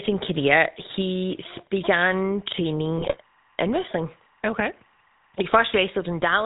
writing career, he began training in wrestling. Okay. He first wrestled in Dallas